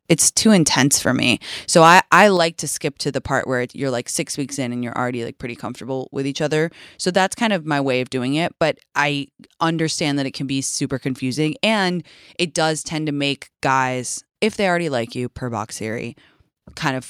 it's too intense for me. So I I like to skip to the part where you're like six weeks in and you're already like pretty comfortable with each other. So that's kind of my way of doing it. But I understand that it can be super confusing and it does tend to make guys if they already like you per box theory kind of